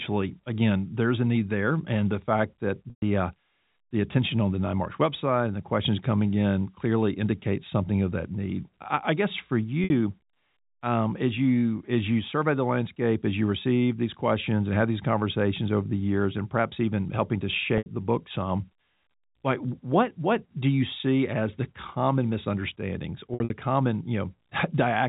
again, there's a need there, and the fact that the uh, the attention on the Nine Marks website and the questions coming in clearly indicates something of that need. I, I guess for you, um, as you as you survey the landscape, as you receive these questions and have these conversations over the years, and perhaps even helping to shape the book some, like what what do you see as the common misunderstandings or the common you know diaconal